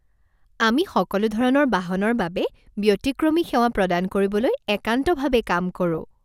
আমি সকলো ধৰণৰ বাহনৰ বাবে ব্যতিক্ৰমী সেৱা প্ৰদান কৰিবলৈ একান্তভাৱে কাম কৰোঁ।